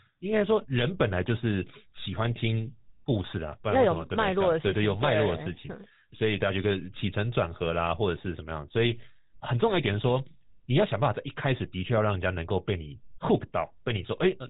应该说人本来就是喜欢听。故事啊，不然为什么对对有脉络的事情，所以大家有个起承转合啦，或者是什么样，所以很重要一点说，你要想办法在一开始的确要让人家能够被你 hook 到，被你说，哎，